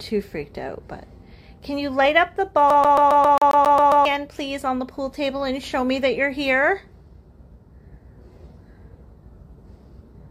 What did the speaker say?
too freaked out, but can you light up the ball again, please, on the pool table and show me that you're here?